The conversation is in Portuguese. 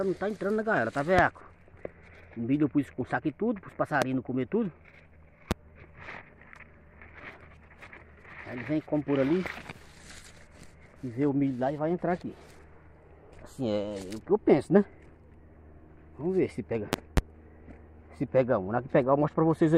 não tá entrando na galera, tá veco? Milho eu pus com saco e tudo, pros passarinhos comer tudo Aí ele vem come por ali E vê o milho lá e vai entrar aqui Assim, é o que eu penso, né? Vamos ver se pega. Se pega um. Na que pegar eu mostro pra vocês